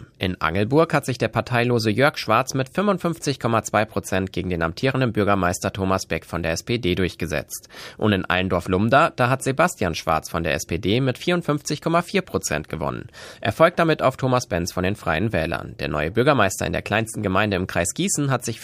In Angelburg hat sich der Partei parteienlose Jörg Schwarz mit 55,2 Prozent gegen den amtierenden Bürgermeister Thomas Beck von der SPD durchgesetzt. Und in Allendorf-Lumda, da hat Sebastian Schwarz von der SPD mit 54,4 Prozent gewonnen. Er folgt damit auf Thomas Benz von den Freien Wählern. Der neue Bürgermeister in der kleinsten Gemeinde im Kreis Gießen hat sich